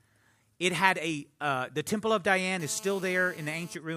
It had a, uh, the Temple of Diana is still there in the ancient